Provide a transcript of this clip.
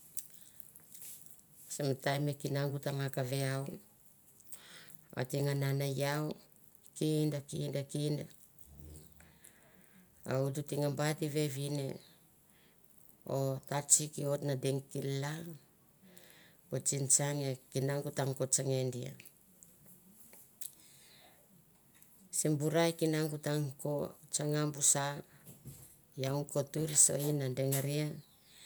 Sim taim e kinagu tanga kave iau a te nga nane iau kinda, kinda kinda, a u tete nga bat vevin o tatasik oit na deng kel- la, bu tsingtsing e kinangu tang ko tsange dia. Simi bu ra e kinaung tenga ko tsanga bo sa, iau kong dir soe na dengaria